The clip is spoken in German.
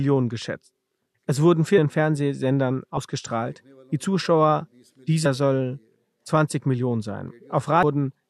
Millionen geschätzt. Es wurden 14 Fernsehsendern ausgestrahlt. Die Zuschauer dieser sollen 20 Millionen sein. Auf wurden